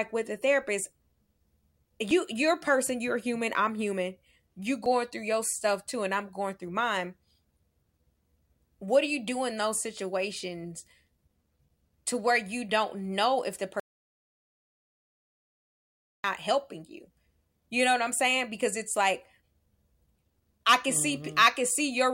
like with a therapist, you you're a person, you're human, I'm human. You going through your stuff too, and I'm going through mine. What do you do in those situations to where you don't know if the person not helping you. You know what I'm saying? Because it's like I can mm-hmm. see I can see your